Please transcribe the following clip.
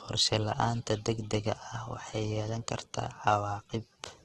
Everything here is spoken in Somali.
Qorshe la'aanta degdega ah waxay yeelan kartaa cawaaqib.